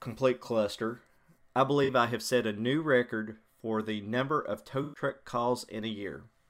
complete cluster. I believe I have set a new record for the number of tow truck calls in a year.